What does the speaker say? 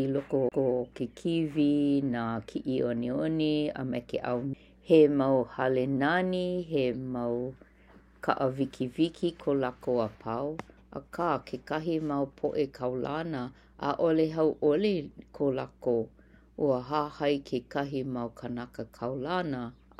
i loko o ke kīwī, nā kiʻiʻoniʻoni, a me ke ao He mau hale nani, he mau kaʻa wikiwiki ko lākou a pau. Akā kekahi mau poʻe kaulana ʻaʻole hauʻoli ko lākou. Ua hahai kekahi mau kanaka kaulana